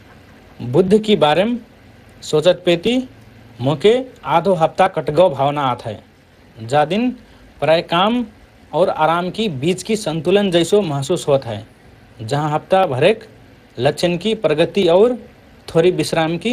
बुद्धकि बारेम सोचतपेति मोके आधो हप्ता कट्गओ भावना आत हए । जा दिन प्रायः काम और आरामकि बीचकि सन्तुलन जैसो महसुस होत हए, जहाँ हप्ता भरेक लक्ष्यन्कि प्रगति और थोरि विश्रामकि